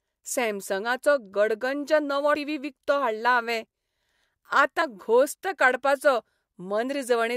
सॅमसंगाचो गडगंज नवो टीव्ही विकतो हाडला हावें. आतां घोस्त काडपाचो मनरिजवणेचो!